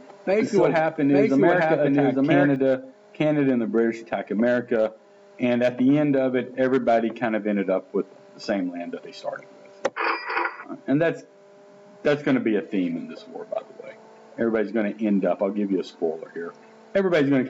And so basically, what happened is America attacked Canada Canada and the British attack America. And at the end of it, everybody kind of ended up with the same land that they started with. Uh, and that's that's going to be a theme in this war, by the way. Everybody's going to end up. I'll give you a spoiler here. Everybody's going to